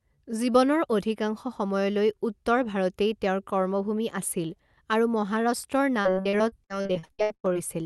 জীৱনৰ অধিকাংশ সময়লৈ উত্তৰ ভাৰতেই তেওঁৰ কৰ্মভূমি আছিল আৰু মহাৰাষ্ট্ৰৰ নাণ্ডেড়ত তেওঁ দেহত্যাগ কৰিছিল।